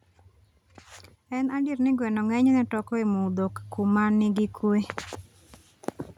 En adier ni gweno ng`eny ne toko e mudho kuma ni gi kwe.